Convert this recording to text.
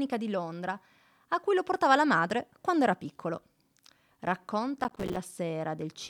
di Londra, a cui lo portava la madre quando era piccolo. Racconta quella sera del